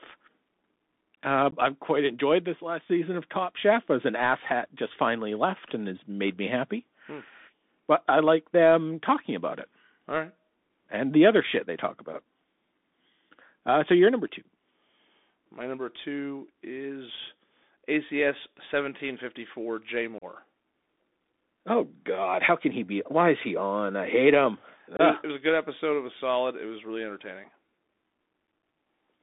Um, I've quite enjoyed this last season of Top Chef as an asshat just finally left and has made me happy. Hmm. But I like them talking about it. All right. And the other shit they talk about. Uh, so you're number two. My number two is ACS 1754 Jay Mohr. Oh God, how can he be? Why is he on? I hate him. Ugh. It was a good episode. It was solid. It was really entertaining.